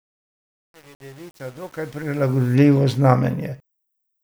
Sicer je devica dokaj prilagodljivo znamenje.